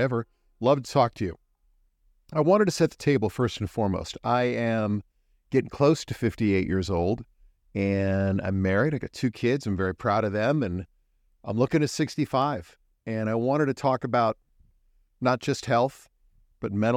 whatever, love to talk to you. I wanted to set the table first and foremost. I am getting close to 58 years old, and I'm married. I got two kids. I'm very proud of them, and I'm looking at 65. And I wanted to talk about not just health, but mental